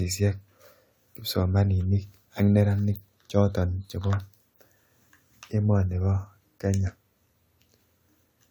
kasisiek neranik